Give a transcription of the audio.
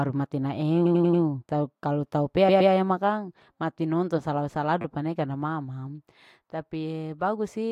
baru mati naeu tau kalu tau peayama kang mati nonton sala-saladu pane karna mama. Tapie bagusiu